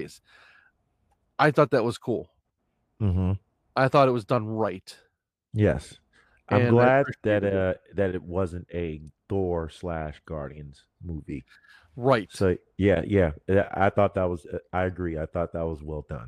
ways. I thought that was cool. Mm-hmm. I thought it was done right. Yes, I'm and glad that uh, that it wasn't a Thor slash Guardians movie. Right. So yeah, yeah, I thought that was. Uh, I agree. I thought that was well done.